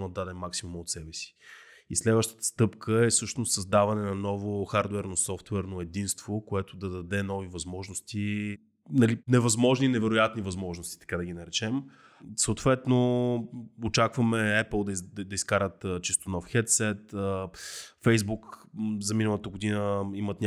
е даде максимум от себе си. И следващата стъпка е всъщност създаване на ново хардуерно-софтуерно единство, което да даде нови възможности нали, невъзможни, невероятни възможности, така да ги наречем. Съответно, очакваме Apple да, из, да, да изкарат а, чисто нов хедсет. А, Facebook за миналата година имат